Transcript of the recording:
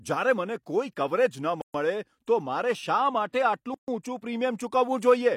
જયારે મને કોઈ કવરેજ ન મળે તો મારે શા માટે આટલું ઊંચું પ્રીમિયમ ચૂકવવું જોઈએ?